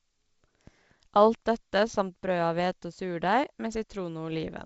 Alt dette samt brød av hvete og surdeig, med sitron og oliven.